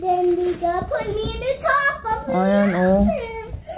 then they got put me in the top of the Ayan, oh.